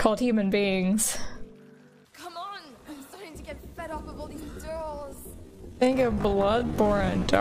Called human beings. Come on! I'm starting to get fed up of all these dolls. Think of Bloodborne and